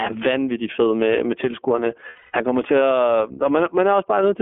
er vanvittigt fed med, med tilskuerne. Han kommer til at... Og man, man er også bare nødt til